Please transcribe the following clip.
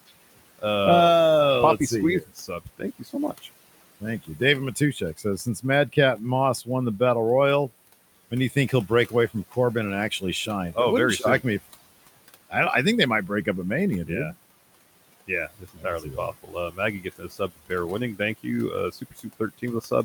Uh, uh Poppy Squeeze sub. Thank you so much. Thank you, David Matushek says. Since Madcap Moss won the battle royal, when do you think he'll break away from Corbin and actually shine? Oh, it very soon. me if I, I think they might break up a mania, dude. Yeah. Yeah, it's entirely possible. Uh, Maggie gets a sub to Bear Winning. Thank you. Uh, Super Suit 13 with a sub as